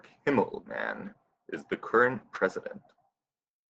Himmelman is the current president.